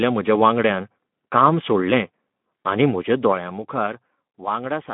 म्हज्या वांगड्यान काम सोडलें आनी म्हज्या दोळ्यांमुखार वांगडा